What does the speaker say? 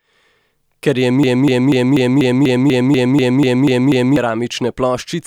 Ker je keramične ploščice